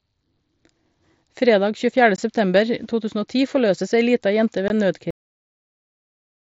Fredag 24. september 2010 forløses ei lita jente ved nødkeisersnitt.